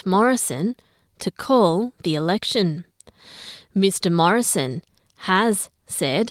Morrison to call the election. Mr. Morrison has said